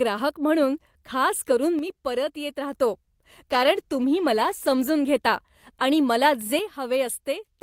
ग्राहक म्हणून खास करून मी परत येत राहतो, कारण तुम्ही मला समजून घेता आणि मला जे हवे असते ते